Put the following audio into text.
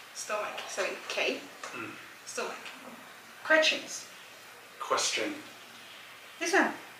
Stomach. Sorry. K. Mm. Stomach. Questions? Question. This one.